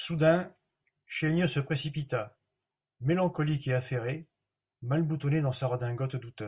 Soudain, Chaigneux se précipita, mélancolique et affairé, mal boutonné dans sa redingote douteuse.